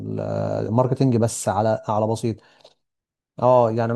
آه، ماركتينج بس على على بسيط اه يعني